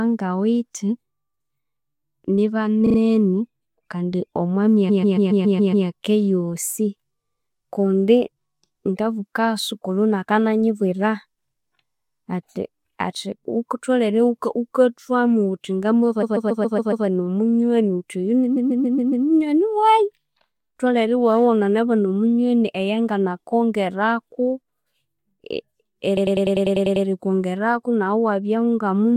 abangawithe nibanene kandi omo myaka eyosi, kundi ngabuka sukulhu inakananyibwira athi athi wuk- thulhere wukathwamo wuthi ngamabana omunywani wuthi oyu nimunywani wayi, wutholhere iwabya iwanganabana omunywani eyanganakongerako eri erikongerako nawu iwabyaho ng'omundu